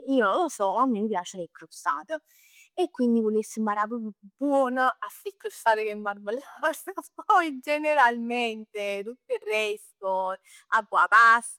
Io lo so, a me m' piaceno 'e crostate. E quindi mi vuless mparà proprio buon a fa 'e crostate cu 'e marmellat. Poi generalmente tutto il resto, vabbuò 'a pasta